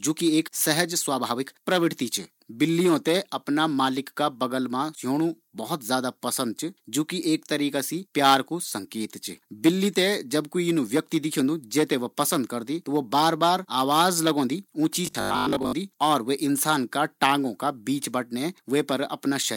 जु कि एक सहज स्वाभाव च। बिल्लीयो ते अपना मालिक का बगल मे स्येणु बहुत ज्यादा पसंद होन्दु जु कि एक तरीका सी प्यार कु